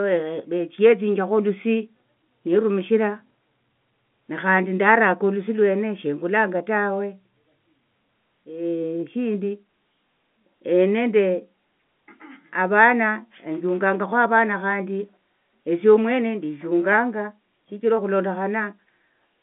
echihe olusi niirumishira na khandi naraka nolusi olusi lwene shengulanga tawe eshindi endi nende avana enjungangakho avana khandi esie omwene ndichunganga shichira okhulondokhana